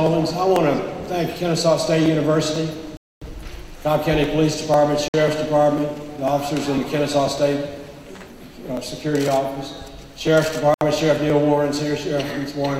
Olens. I want to thank Kennesaw State University, Cobb County Police Department, Sheriff's Department, the officers in the Kennesaw State uh, Security Office, Sheriff's Department, Sheriff Neil Warren's here, Sheriff Warren and